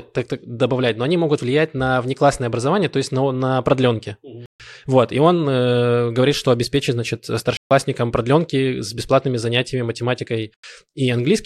так, так, добавлять, но они могут влиять на внеклассное образование, то есть на, на продленки. Mm-hmm. Вот, и он э, говорит, что обеспечит, значит, старшеклассникам продленки с бесплатными занятиями математикой и английским,